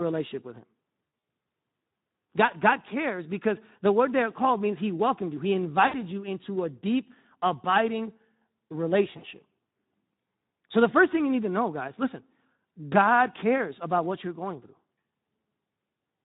relationship with him. God, God cares because the word there called means he welcomed you. He invited you into a deep, abiding relationship. So the first thing you need to know, guys, listen, God cares about what you're going through.